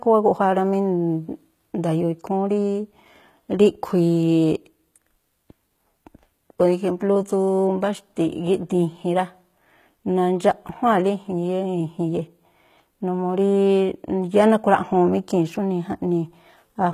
khúwá guꞌjuáá rá mí, nda̱yo̱o̱ ikhúún rí ríꞌkhui̱, por ejémplú tsú mbáxti̱ꞌ gíꞌdiin i̱ji̱n rá, nandxaꞌjuáa̱lí i̱ji̱nye i̱njinye numuu rí yáá nakhruaꞌjuu̱n má ikhii̱n xújnii jaꞌnii